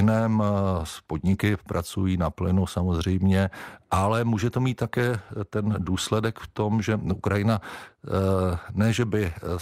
plynem, eh, podniky pracují na plynu samozřejmě, ale může to mít také ten důsledek v tom, že Ukrajina eh, ne, že by eh,